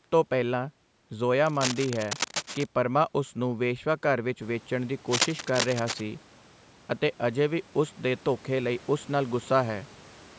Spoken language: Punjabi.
ਤੋਂ ਪਹਿਲਾਂ, ਜ਼ੋਇਆ ਮੰਨਦੀ ਹੈ ਕਿ ਪਰਮਾ ਉਸ ਨੂੰ ਵੇਸ਼ਵਾਘਰ ਵਿਚ ਵੇਚਣ ਦੀ ਕੋਸ਼ਿਸ਼ ਕਰ ਰਿਹਾ ਸੀ ਅਤੇ ਅਜੇ ਵੀ ਉਸ ਦੇ ਧੋਖੇ ਲਈ ਉਸ ਨਾਲ ਗੁੱਸਾ ਹੈ।